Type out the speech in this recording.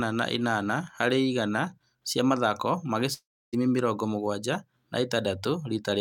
na ĩnana harĩ igana ithiminĩ cia mathako magĩcinda ithimi mirongo mũgwanja na ĩtandatũ rita